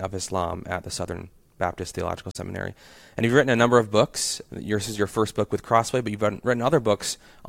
of Islam at the Southern Baptist Theological Seminary. And you've written a number of books. Yours is your first book with Crossway, but you've written other books